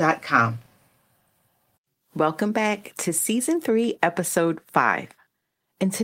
Welcome back to Season 3, Episode 5. And